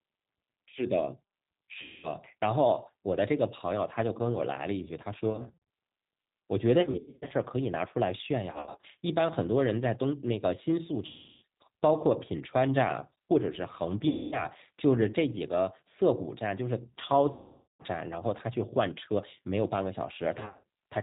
呃，是的。然后我的这个朋友他就跟我来了一句，他说。我觉得你这件事儿可以拿出来炫耀了。一般很多人在东那个新宿包括品川站或者是横滨就是这几个涩谷站，就是超站，然后他去换车没有半个小时，他他